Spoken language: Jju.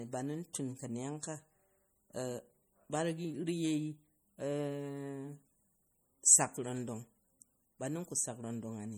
ba nu̱ n tun ka̱neyang ka baru yei sak ron dong, ba nun ku sak ron dong a ni,